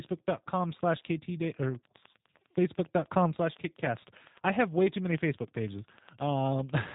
facebook.com slash ktdata or facebook.com slash kickcast. I have way too many Facebook pages um,